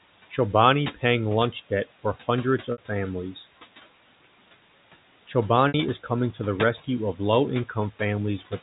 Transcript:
Chobani paying lunch debt for hundreds of families. Chobani is coming to the rescue of low income families with